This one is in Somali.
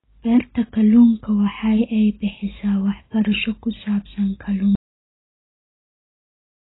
Beerta kalluunka waxa ay bixisaa waxbarasho ku saabsan kalluumaysiga